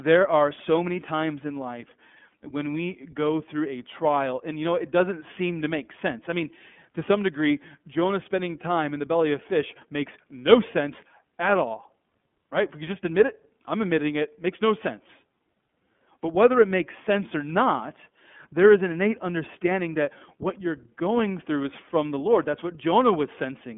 there are so many times in life when we go through a trial, and you know, it doesn't seem to make sense. I mean, to some degree, Jonah spending time in the belly of fish makes no sense at all. Right? We could just admit it. I'm admitting it. Makes no sense. But whether it makes sense or not, there is an innate understanding that what you're going through is from the Lord. That's what Jonah was sensing